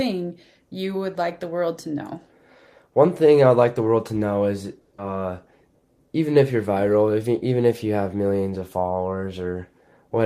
thing you would like the world to know? One thing I would like the world to know is uh, even if you're viral, if you, even if you have millions of followers or